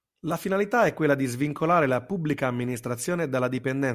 La finalità è quella di svincolare la Pubblica Amministrazione dalla dipendenza